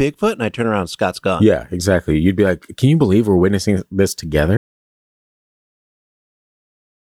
Bigfoot? And I turn around, Scott's gone. Yeah, exactly. You'd be like, can you believe we're witnessing this together? be